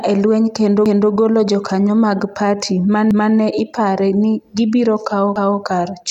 e lweny kendo golo jokanyo mag parti ma ne ipare ni gibiro kawo kar